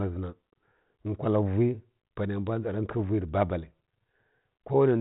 zhi na wkwal vuwi panrə mbw ndara nfəkə vuwi rə babal ko wane